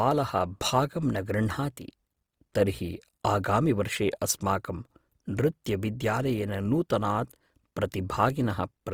बालः भागं न गृह्णाति तर्हि आगामिवर्षे अस्माकं नृत्यविद्यालयेन नूतनान् प्रतिभागिनः